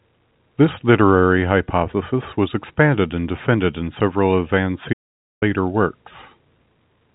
This literary hypothesis was expanded and defended in several of Van Seters' later works.